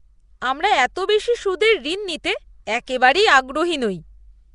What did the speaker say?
আমরা এত বেশি সুদের ঋণ নিতে একেবারেই আগ্রহী নই।